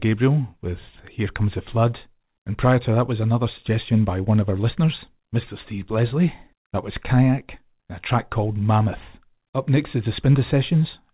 Gabriel with Here Comes the Flood. And prior to that was another suggestion by one of our listeners, Mr. Steve Leslie. That was Kayak, and a track called Mammoth. Up next is the Spinder Sessions,